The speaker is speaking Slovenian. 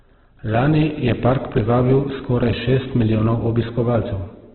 Lani je park privabil skoraj šest milijonov obiskovalcev.